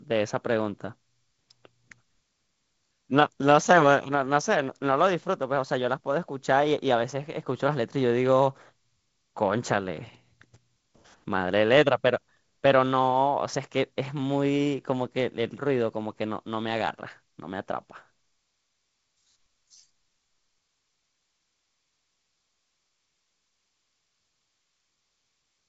de esa pregunta. No, no sé, bueno, no, no sé, no, no lo disfruto, pues, o sea, yo las puedo escuchar y, y a veces escucho las letras y yo digo, cónchale, madre de letra, pero, pero no, o sea, es que es muy como que el ruido como que no, no me agarra, no me atrapa.